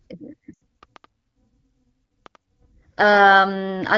Ehm,